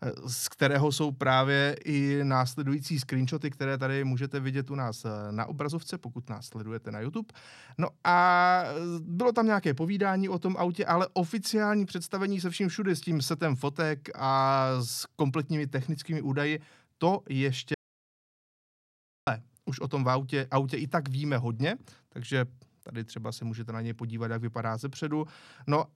Eh, z kterého jsou právě i následující screenshoty, které tady můžete vidět u nás eh, na obrazovce, pokud nás sledujete na YouTube. No a eh, bylo tam nějaké povídání o tom autě, ale oficiální představení se vším všude, s tím setem fotek a s kompletními technickými údaji, to ještě Ale už o tom v autě, autě i tak víme hodně, takže tady třeba se můžete na něj podívat, jak vypadá ze předu. No